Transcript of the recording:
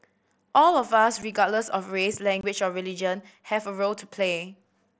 all of us regardless of race language or religion have a role to play